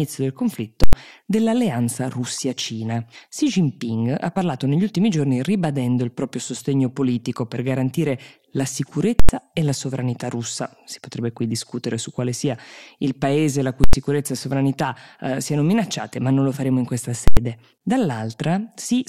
del conflitto, dell'alleanza Russia-Cina. Xi Jinping ha parlato negli ultimi giorni ribadendo il proprio sostegno politico per garantire la sicurezza e la sovranità russa. Si potrebbe qui discutere su quale sia il paese la cui sicurezza e sovranità eh, siano minacciate, ma non lo faremo in questa sede. Dall'altra, sì,